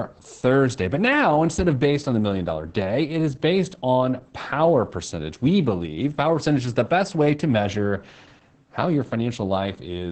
Thursday. But now, instead of based on the million dollar day, it is based on power percentage. We believe power percentage is the best way to measure how your financial life is